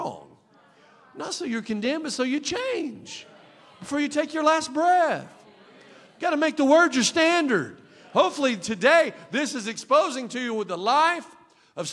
wrong. Not so you're condemned, but so you change before you take your last breath. You got to make the word your standard. Hopefully, today, this is exposing to you with the life of